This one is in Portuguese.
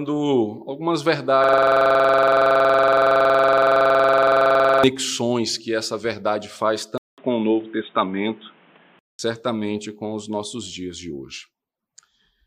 algumas verdades conexões que essa verdade faz tanto com o Novo Testamento e certamente com os nossos dias de hoje.